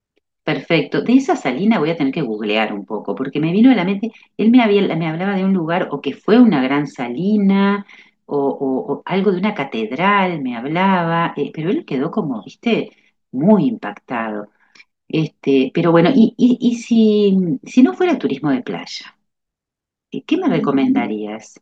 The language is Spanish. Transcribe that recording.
Perfecto. De esa salina voy a tener que googlear un poco, porque me vino a la mente, él me había, me hablaba de un lugar o que fue una gran salina o, o- o algo de una catedral, me hablaba, eh, pero él quedó como, viste, muy impactado. Este, pero bueno, y, y, y si, si no fuera turismo de playa. ¿Qué qué me recomendarías?